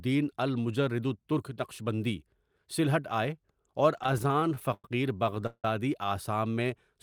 الدین المجرد الترک نقشبندی، سلہٹ آئے، اور اذان فقیر بغدادی آسام میں